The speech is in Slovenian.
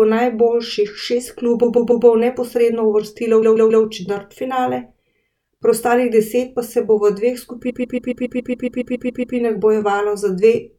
najboljših šest klubov neposredno uvrstilo v četrtfinale, preostalih deset pa se bo v dveh skupinah bojevalo za dve